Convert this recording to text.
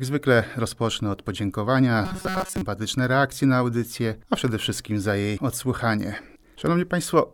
zwykle rozpocznę od podziękowania za sympatyczne reakcje na audycję, a przede wszystkim za jej odsłuchanie. Szanowni Państwo,